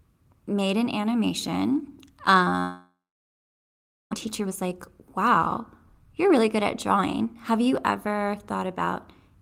made an animation, um, teacher was like, Wow, you're really good at drawing. Have you ever thought about